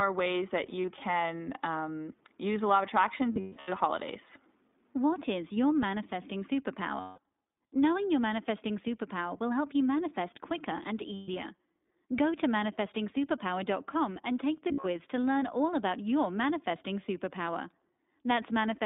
ways that you can um, use the law of attraction to get through the holidays. What is your manifesting superpower? Knowing your manifesting superpower will help you manifest quicker and easier. Go to manifestingsuperpower.com and take the quiz to learn all about your manifesting superpower. That's